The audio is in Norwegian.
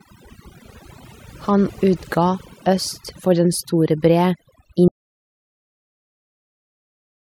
Han utga "Øst for den store bre" i